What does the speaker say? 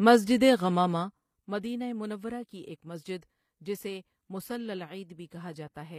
مسجـد غمامہ مدینہ منورہ کی ایک مسجد جسے مصلی العید بھی کہا جاتا ہے.